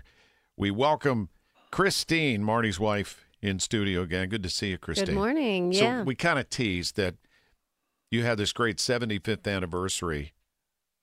We welcome Kristine, Marty's wife, in studio again. Good to see you, Kristine. Good morning. So yeah. we kind of teased that you had this great 75th anniversary,